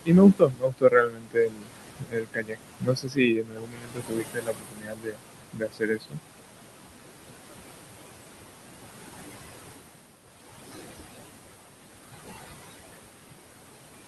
y me gustó, me gustó realmente el, el kayak. No sé si en algún momento tuviste la oportunidad de, de hacer eso.